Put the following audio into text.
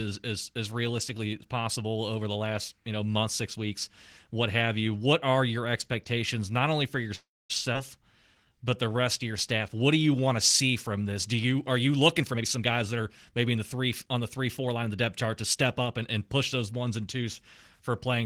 as, as, as realistically as possible over the last you know month, six weeks, what have you. What are your expectations, not only for yourself? but the rest of your staff what do you want to see from this do you are you looking for maybe some guys that are maybe in the three on the three four line of the depth chart to step up and, and push those ones and twos for playing